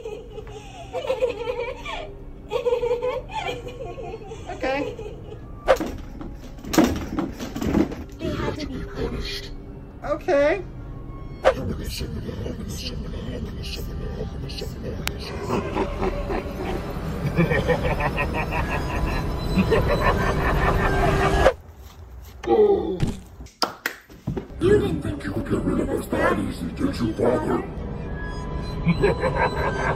Okay. oh. You didn't think you could get rid of us that easy, did you, Father?